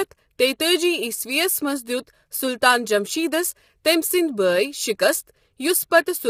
شیتھ تۍتأجی ٰعسوی ہس منز دیُت سٗلطان جمشیدس تمہِ سندی بٲیہ شکست یُس پتہ